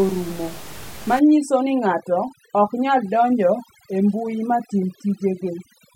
orumo. Manyiso ni ng'ato ok nyal donjo e mbui matim tije ge.